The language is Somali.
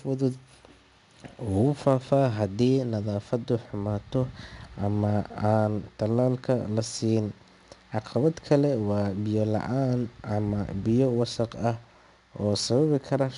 fudud ugu faafa haddii nadaafaddu xumaato ama aan tallaalka la siin. Caqabad kale waa biyo la’aan ama biyo wasakh ah oo sababi kara